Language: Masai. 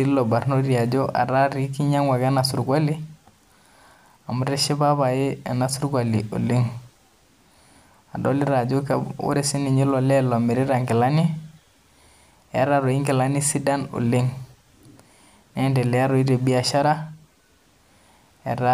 ilo badrnoti ajo etaa keinyiang'u ake ena surkuali amu eistishipa ena sukuali oleng odolita ajo eeta ele lee inkilani sidain oleng neendelea doi te biashara oleng etaa